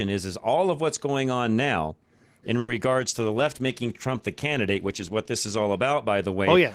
is is all of what's going on now in regards to the left making Trump the candidate, which is what this is all about by the way. Oh yes.